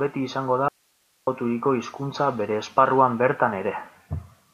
beti izango da gutxiagoturiko hizkuntza bere esparruan bertan ere.